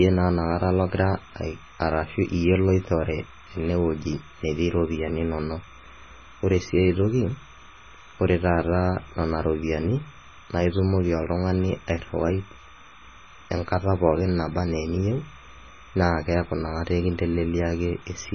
inakata ogira , arashu iyie loitore ene wuoji netii iropiyiani inonok . Ore si aetoki ore taata nana ropiyiani naa itumoki oltungani airiwai enkata pooki naba anaa eniyieu na keaku inakata enkileliaki esiai